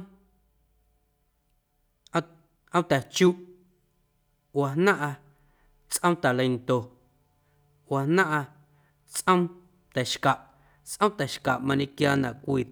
nꞌoom ta̱chuꞌ wajnaⁿꞌa tsꞌoom ta̱leinto, wajnaⁿꞌa tsꞌoom ta̱xcaꞌ, tsꞌoom ta̱xcaꞌ mañequiaanaꞌ cwii